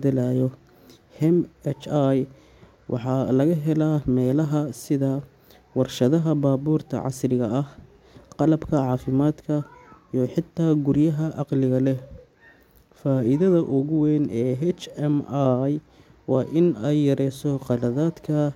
beddelayo. HMI waxaa laga helaa meelaha sida warshadaha, baabuurta casriga ah, qalabka caafimaadka iyo xitaa guriyaha caqliga leh. Faa'iidada ugu weyn ee HMI waa in ay yareyso qaladaadka